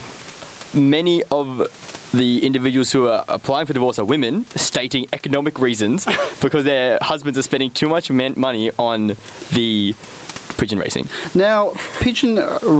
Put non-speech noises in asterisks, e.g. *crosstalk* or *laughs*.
many of the individuals who are applying for divorce are women, stating economic reasons *laughs* because their husbands are spending too much man- money on the pigeon racing. Now, pigeon